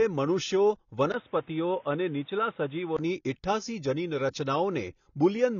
મનુષ્યો, વનસ્પતિઓ અને નીચલા સજીવોની ઈઠયાસી જનીન રચનાઓને બુલિયન